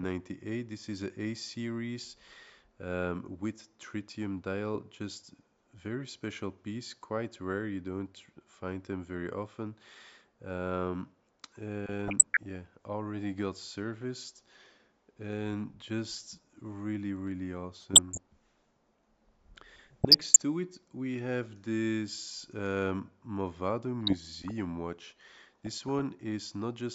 1998 this is a A series um, with tritium dial just very special piece, quite rare. You don't find them very often. Um, and yeah, already got serviced and just really, really awesome. Next to it, we have this um, Movado Museum watch. This one is not just